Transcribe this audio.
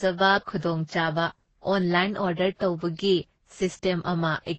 ꯄꯥꯝꯖꯕ ꯈꯨꯗꯣꯡꯆꯥꯕ online order ꯇꯧꯕꯒꯤ ꯁꯤꯁ꯭ꯇꯦꯝ ꯑꯃ